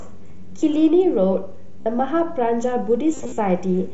Killiney Road The Mahaprajna Buddhist Society